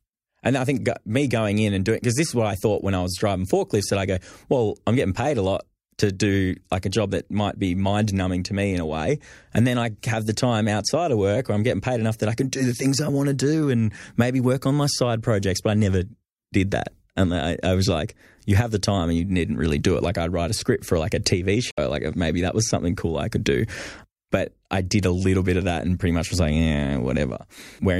And I think me going in and doing because this is what I thought when I was driving forklifts that I go, well, I'm getting paid a lot to do like a job that might be mind numbing to me in a way. And then I have the time outside of work where I'm getting paid enough that I can do the things I want to do and maybe work on my side projects. But I never did that. And I, I, was like, you have the time and you didn't really do it. Like I'd write a script for like a TV show. Like uh, maybe that was something cool I could do. But I did a little bit of that and pretty much was like, yeah, whatever. Where